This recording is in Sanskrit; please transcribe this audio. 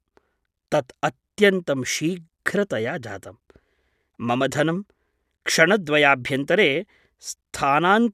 तत् अत्यन्तं शीघ्रतया जातम् । मम धनं क्षणद्वयाभ्यन्तरे स्थानान्तरितम्।